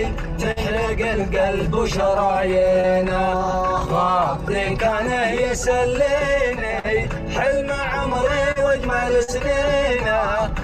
تحرق القلب وشرايينه غابتي كان يسليني حلم عمري واجمل سنينا